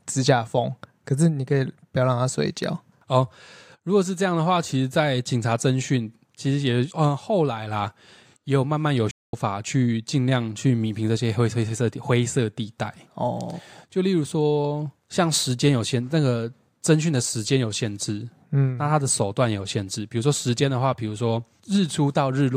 指甲缝，可是你可以不要让他睡觉哦。如果是这样的话，其实，在警察侦讯，其实也嗯后来啦，也有慢慢有法去尽量去弥平这些灰色灰色灰色地带哦。就例如说。像时间有限，那个征讯的时间有限制，嗯，那他的手段有限制。比如说时间的话，比如说日出到日